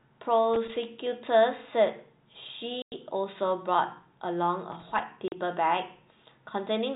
prosecutors said she also brought along a white paper bag containing